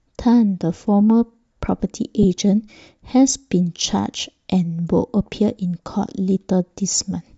Tan the former property agent has been charged and will appear in court later this month